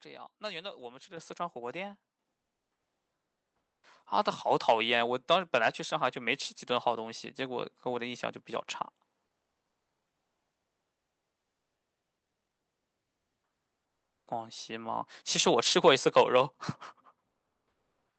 这样？那原来我们吃的四川火锅店啊，的好讨厌！我当时本来去上海就没吃几顿好东西，结果给我的印象就比较差。广西吗？其实我吃过一次狗肉